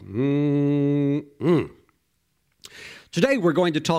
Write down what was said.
Mm-mm. Today, we're going to talk